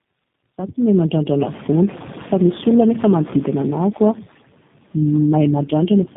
Izaho tsy mahay mandrandrana volo fa misy olona anefa manodidina ahy mahay mandrandrana